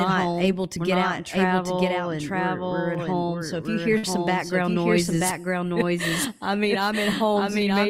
at home. We're not able to get out and travel, and we're, we're at home. So if you hear some background noises, I mean, I'm at home, so you may